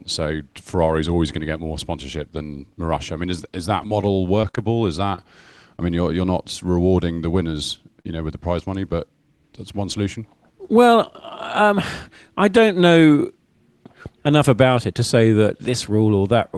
So Ferrari is always going to get more sponsorship than Marussia. I mean, is is that model workable? Is that? I mean, you're you're not rewarding the winners, you know, with the prize money, but that's one solution. Well, um, I don't know enough about it to say that this rule or that